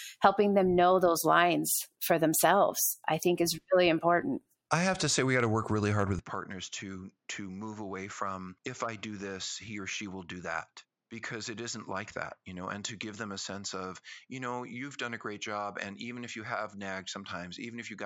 helping them know those lines for themselves i think is really important I have to say we got to work really hard with partners to to move away from if I do this, he or she will do that because it isn't like that, you know, and to give them a sense of, you know, you've done a great job. And even if you have nagged sometimes, even if you got